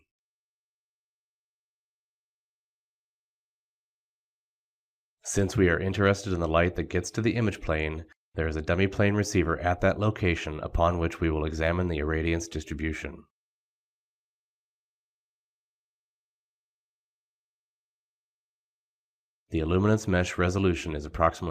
Since we are interested in the light that gets to the image plane, there is a dummy plane receiver at that location upon which we will examine the irradiance distribution. The illuminance mesh resolution is approximately